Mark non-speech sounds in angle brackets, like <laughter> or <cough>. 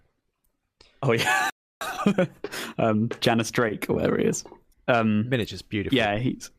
Oh yeah, <laughs> um, Janus Draik, or whatever he is. Um, Miniature's beautiful. Yeah, he's.